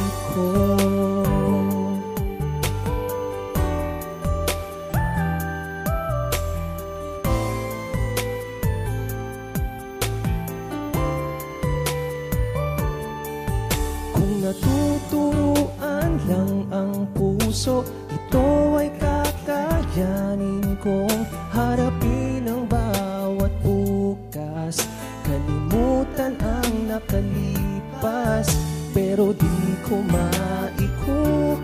ko Kung natuturuan lang ang puso Ito ay kakayanin kong harapin ang bawat bukas Kalimutan ang nakalimutan lampas Pero di ko maikukuhi